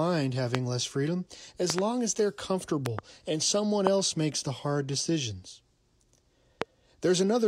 mind having less freedom as long as they're comfortable and someone else makes the hard decisions. There's another